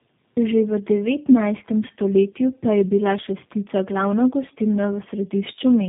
Že v devetnajstem stoletju pa je bila Šestica glavna gostilna v središču